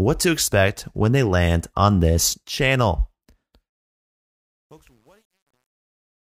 what to expect when they land on this channel. Folks, what do you know about